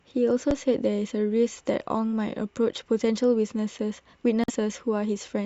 he also said there is A risk that Ong might approach potential witnesses who are his